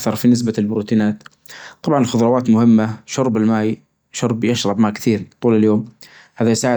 في نسبة البروتينات طبعا الخضروات مهمة شرب الماي شرب يشرب ماء كثير طول اليوم هذا يساعد